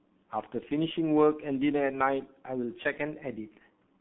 after finishing work and dinner at night I will check and edit